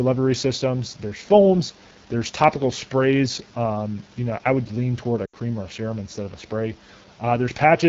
delivery systems. There's foams. There's topical sprays. Um, you know, I would lean toward a cream or a serum instead of a spray. Uh, there's patches.